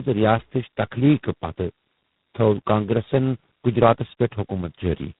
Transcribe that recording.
ریاستٕچ تَخلیٖق پتہٕ تھو کانگریسنَ گجراتس پٮ۪ٹھ حکوٗمت جٲری۔